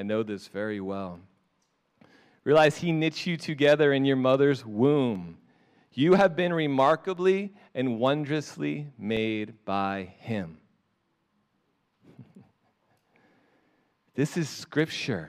know this very well. Realize he knit you together in your mother's womb. You have been remarkably and wondrously made by him. This is scripture.